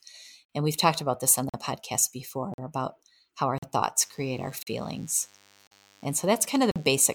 And we've talked about this on the podcast before about how our thoughts create our feelings. And so that's kind of the basic concept